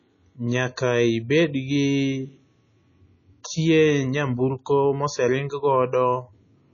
nyaka ibedgi tie nyamburko ma osering godo